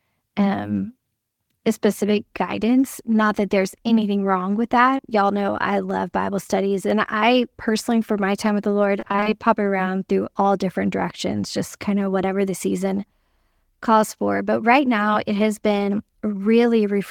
um, specific guidance. Not that there's anything wrong with that. Y'all know I love Bible studies. And I personally, for my time with the Lord, I mm-hmm. pop around through all different directions, just kind of whatever the season calls for. But right now, it has been really